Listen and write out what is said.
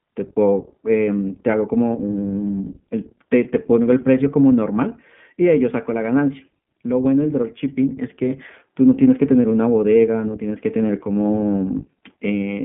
te puedo, em, te hago como un, el- te, te pongo el precio como normal y de ahí yo saco la ganancia. Lo bueno del dropshipping es que tú no tienes que tener una bodega, no tienes que tener como eh,